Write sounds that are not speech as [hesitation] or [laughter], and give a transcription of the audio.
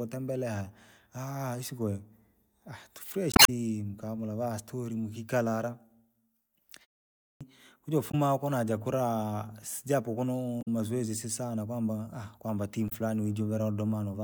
jokutembelea, aaha isiko ili [hesitation] tufreshi! Kamula va stori mukikalala. Nini uje ufuma uko naja kula! Si- japo kunoo mazoezi sisana kwamba aaha timu fluani wijuvila udoma nuvaa